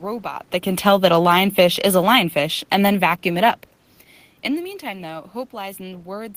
robot that can tell that a lionfish is a lionfish and then vacuum it up. In the meantime, though, hope lies in the word